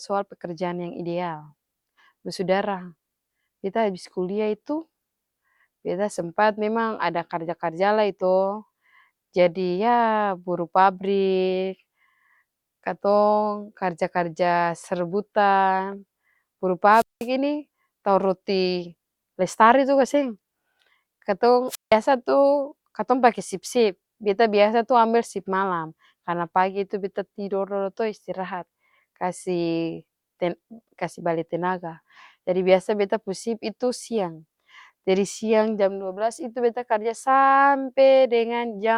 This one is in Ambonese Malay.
tentang pekerjaan yang ideal, basudara beta abis kulia itu beta sempat memang ada karja-karja lai to jadi yah buru pabrik, katong karja-karja serabutan, buru pabrik ini tau roti lestari tuh kaseng, katong biasa tuh katong pake sip-sip beta biasa ambel sip malam karna pagi tuh beta tidor dolo to istirahat kasi kasi bale tenaga, jadi biasa beta pung sip itu siang, jadi siang jam dua blas itu beta karja sampe dengan